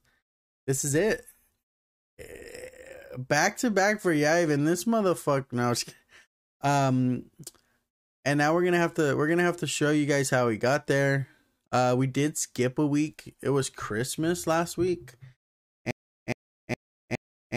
This is it back to back for Yavin. This motherfucker. No, um, and now we're gonna have to we're gonna have to show you guys how he got there. Uh, we did skip a week. It was Christmas last week, schedules.